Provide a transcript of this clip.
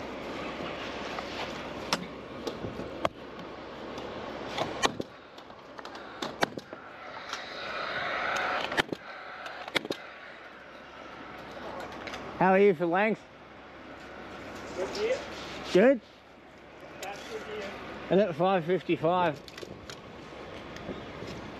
here for length? Good Good? That's good And at 555.